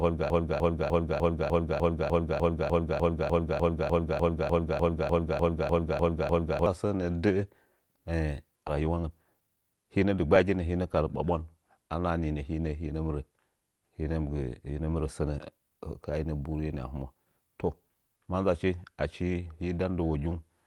gashwadga sənə'ə də'ə rayiwangən hinə dɨgba'aginə hinə ka lɨɓa bwan a nahaninə hinəm rə hinəm gə hɨnəm gə sənə ka'ainə burəi nə ma nzachi achi hii nda ndə-wagiung.